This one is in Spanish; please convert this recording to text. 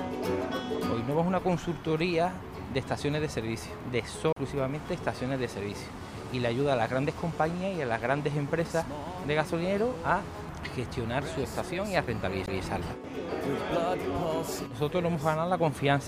Hoy no es una consultoría de estaciones de servicio, de solo exclusivamente estaciones de servicio. Y le ayuda a las grandes compañías y a las grandes empresas de gasolinero a gestionar su estación y a rentabilizarla. Nosotros hemos ganado la confianza